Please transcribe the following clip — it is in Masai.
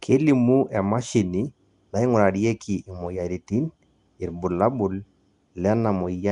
kelimu emashini naingurarieki imoyiaritin irbulabol lena moyian